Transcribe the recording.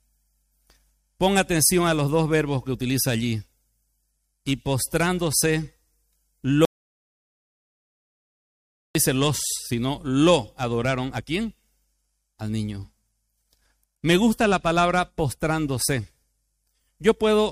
Pon atención a los dos verbos que utiliza allí. Y postrándose, lo dice los, sino lo adoraron. ¿A quién? Al niño. Me gusta la palabra postrándose. Yo puedo